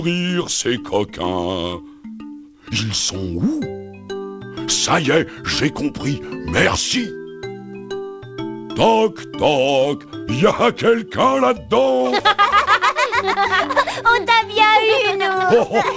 rire, ces coquins. Ils sont où ça y est, j'ai compris. Merci. Toc, toc, y a quelqu'un là-dedans On t'a bien eu, oh, oh,